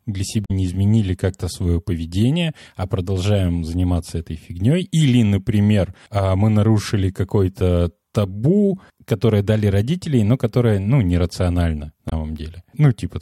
для себя, не изменили как-то свое поведение, а продолжаем заниматься этой фигней. Или, например, э, мы нарушили какой-то табу, которое дали родители, но которое, ну, нерационально самом деле. Ну, типа